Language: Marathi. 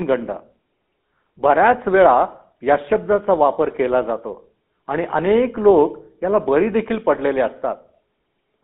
न्यूनगंड बऱ्याच वेळा या शब्दाचा वापर केला जातो आणि अनेक लोक याला बळी देखील पडलेले असतात